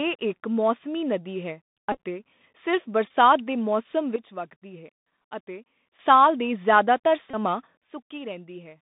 ਇਹ ਇੱਕ ਮੌਸਮੀ ਨਦੀ ਹੈ ਅਤੇ ਸਿਰਫ ਬਰਸਾਤ ਦੇ ਮੌਸਮ ਵਿੱਚ ਵਗਦੀ ਹੈ ਅਤੇ ਸਾਲ ਦੇ ਜ਼ਿਆਦਾਤਰ ਸਮਾਂ ਸੁੱਕੀ ਰਹਿੰਦੀ ਹੈ।